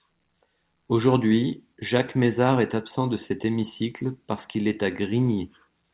Aujourd’hui, Jacques Mézard est absent de cet hémicycle parce qu’il est à Grigny.